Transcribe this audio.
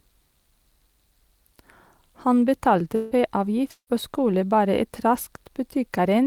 Han betalte P- avgift og skulle bare et raskt butikkærend.